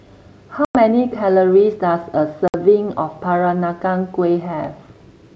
how many calories does a serving of Peranakan Kueh have